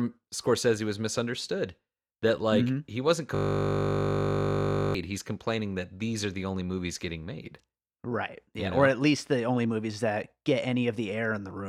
Scorsese was misunderstood that like mm-hmm. he wasn't made he's complaining that these are the only movies getting made right yeah you know? or at least the only movies that get any of the air in the